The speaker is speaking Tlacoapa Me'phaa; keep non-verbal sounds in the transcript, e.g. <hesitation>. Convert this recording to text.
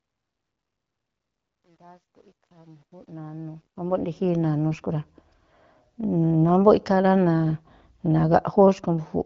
ma̱ga̱jnúú má ndasko̱ꞌ ikhaa mbu̱júúꞌ. Na̱nu̱, wámbóꞌ nde̱jíi̱ na̱nu̱ xkui̱ rá. <hesitation> wámbóꞌ ikhaa rá, na̱gaꞌjóó xkui̱ mbu̱júúꞌ.